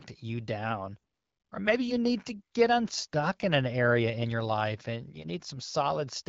you down. Or maybe you need to get unstuck in an area in your life and you need some solid